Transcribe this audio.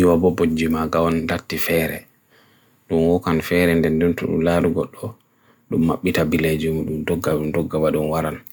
Niyawapo jime kaon dakti feare nungo kan feare nden den tu lalu galo nungo maapi tabile jewe mundungo togka wa dong waran